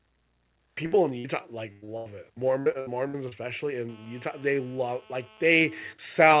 people in Utah like love it. Mormon Mormons especially in Utah, they love like they sell